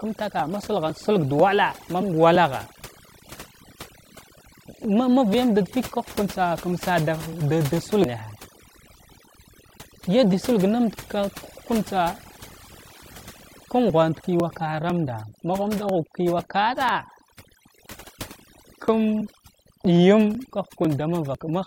kumtaka ma silhanttsilg da walla ma məng wallaha ma vəyam dəd vəg ka hukwan tsa kum sada da sulgan hənah kəya dəgəy sulg namda ka hukantsa kum ghwant ka yuwa karamda maghumda ghug ka yuwa kara a kum ɗayəm ka hukun da ma vak ma